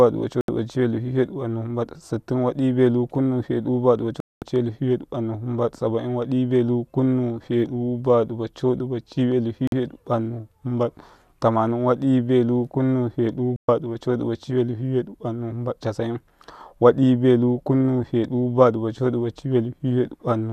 badu bacodi baci ნ elu fi fedu. ნ annu mbad sittin. wa ɗ i belu kunnu, fe ɗ u, ნ annu, mba ɗ bacodi, baci ნ elu fi fedu ნ annu mbad, tananina wa ɗ i beli kunnu fe ɗ u ɗ u baco ɗ i, baci belu. fi fedu, ნ annu mba ɗ casin wa ɗ i belu kunnu fedu ba ɗ i baco ɗ i baci ნ elu fi fe ɗ u kunnu fe ɗ u ნ annu,